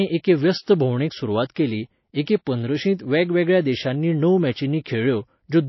एके व्यस्त भोंवडेक सुरवात केली, एके पंद्रशींत वेगवेगळ्या देशांनी णव मॅचींनी खेळ्ळ्यो, ज्यो